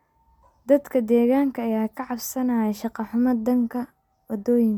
Dadka deegaanka ayaa ka cabanaya shaqo xumo dhanka wadooyinka